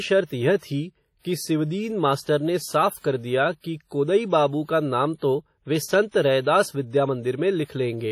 शर्त यह थी, कि सिवदीन मास्टर ने साफ़ कर दिया, कि कोदई बाबू का नाम तो, वे सन्त रैदास विद्यामन्दिर में लिख लेंगे